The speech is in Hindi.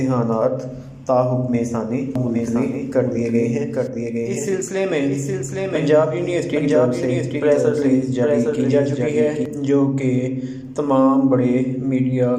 इम्तहान ताहुक में सानी मुलतवी कर दिए गए हैं इस सिलसिले में पंजाब यूनिवर्सिटी की तरफ से प्रेस रिलीज़ जारी की जा चुकी है जो कि तमाम बड़े मीडिया